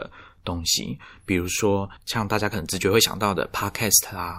东西，比如说像大家可能直觉会想到的 podcast 啦，